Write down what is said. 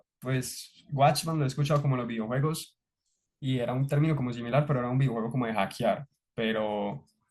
Pues Watchman lo he escuchado como en los videojuegos y era un término como similar, pero era un videojuego como de hackear. Pero